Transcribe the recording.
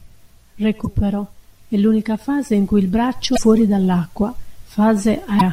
Recupero: è l'unica fase in cui il braccio fuori dall'acqua (fase "aerea").